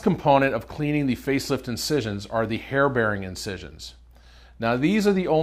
component of cleaning the facelift incisions are the hair-bearing incisions. Now these are the only